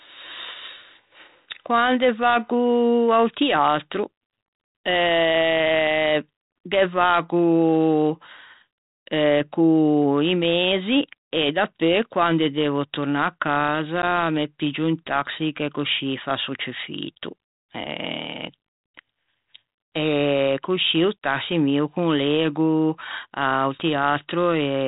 Quande vaggo a-o tiatro ghe vaggo co i mezi e dapeu quande devo tornâ à casa me piggio un taxi che coscì fasso ciù fito e coscì o taxi o conlego a-o tiatro e